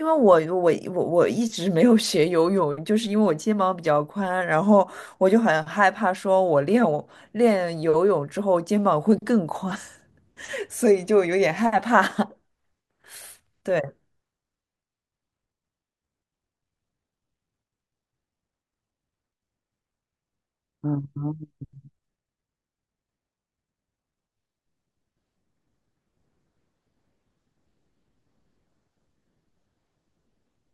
因为我我我我一直没有学游泳，就是因为我肩膀比较宽，然后我就很害怕，说我练我练游泳之后肩膀会更宽，所以就有点害怕。对，嗯，